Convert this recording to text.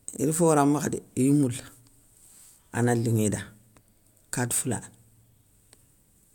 ire fo wora makh dé iy moula, ana linŋida, kati foulané,